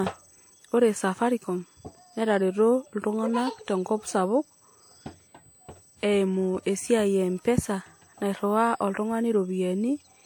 ore Safaricom, netareto iltung'anak tenkop sapuk eimu tesiai e M-pesa nairiwaa oltung'ani iropiyiani